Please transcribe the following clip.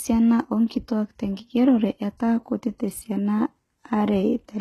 esiana o nkitwak te nkigerore etaa kuti tesiana are tele